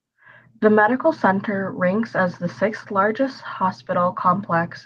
The Medical Center ranks as the sixth-largest hospital complex